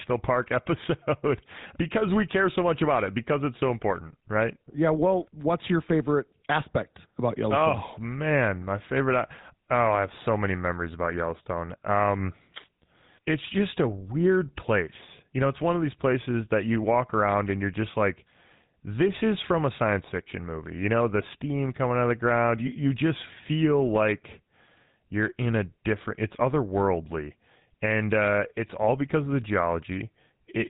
Park episode because we care so much about it because it's so important, right? Yeah. Well, what's your favorite aspect about Yellowstone? Oh man, my favorite. Oh, I have so many memories about Yellowstone. Um, it's just a weird place. You know, it's one of these places that you walk around and you're just like, this is from a science fiction movie. You know, the steam coming out of the ground. You you just feel like you're in a different it's otherworldly and uh, it's all because of the geology it,